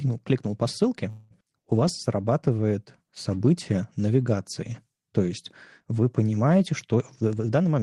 кликнул, кликнул по ссылке, у вас срабатывает событие навигации. То есть вы понимаете, что в, в данный